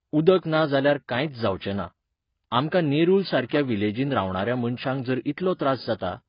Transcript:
उदक ना जाल्यार कांयच जांवचे ना. आमकां नेरुल सारक्या विलेजीन रावण्यांऱ्या मनशांक जर इतलो त्रास जाता,